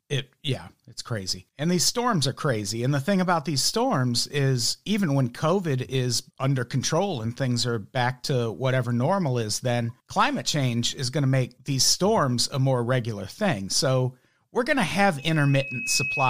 It yeah, it's crazy. And these storms are crazy. And the thing about these storms is even when COVID is under control and things are back to whatever normal is, then climate change is going to make these storms a more regular thing. So we're going to have intermittent supply